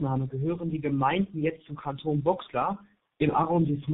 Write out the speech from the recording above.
Ausnahme gehören die Gemeinden jetzt zum Kanton Bouxwiller im Arrondissement